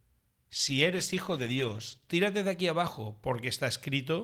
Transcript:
Si eres hijo de Dios, tírate de aquí abajo, porque está escrito,